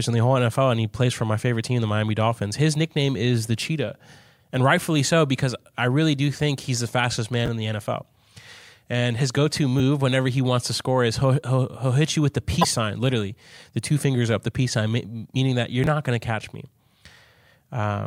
in the whole NFL, and he plays for my favorite team, the Miami Dolphins. His nickname is the Cheetah, and rightfully so because I really do think he's the fastest man in the NFL. And his go-to move whenever he wants to score is he'll, he'll, he'll hit you with the peace sign, literally the two fingers up, the peace sign, meaning that you're not going to catch me. Um,